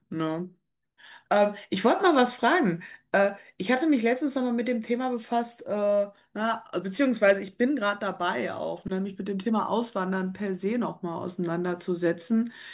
Ne? Ähm, ich wollte mal was fragen. Äh, ich hatte mich letztens nochmal mit dem Thema befasst, äh, na, beziehungsweise ich bin gerade dabei auch, ne, mich mit dem Thema Auswandern per se nochmal auseinanderzusetzen.